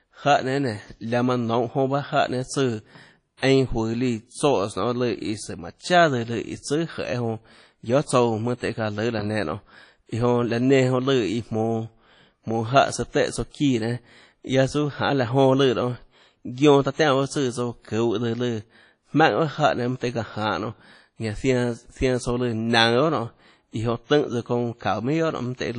jáhã nénâ nénå laãmanã nounhå jonã baâ jáhã nénâ tsùã einã juøå líã tsoè s nonê lùã iã søã lùã mánhå chaàs jeê jonã guiohà tsouã mønâ tøhê çaã lùâ laã nenã nonê iã jonã laã nenã jonã lùã iã jmonå jmonå jáhã søã tùhã tsouã çíã nénâ guiaâ suâ janê laã jonã lùã nionê guionã taã tiánã bahâ tsùã tsouã çuhå tsøã lùã jmaùnhà guiohà jáhå nénâ mønâ tøhê çaã janhå nonê ñanã zianã zianã tsouã lùã naønå guiohà nonê iã jonã tùnhã çounã çuáå minhà guiohà nonê mønâ tøhê